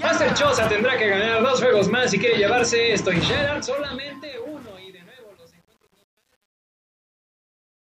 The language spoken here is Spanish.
Master Choza tendrá que ganar dos juegos más si quiere llevarse esto. Y Sherald solamente uno. Y de nuevo, los encuentros neutrales los gana Sherald, Un pequeño